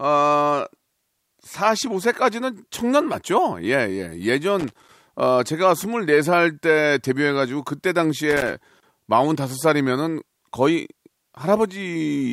아, 45세까지는 청년 맞죠? 예, 예. 예전, 어, 제가 24살 때 데뷔해가지고 그때 당시에 45살이면은 거의 할아버지였거든요.